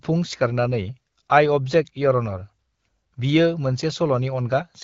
दुबफुं सिखारनानै आइ अबजेक्ट इयर अनर बियो मोनसे सलनि अनगा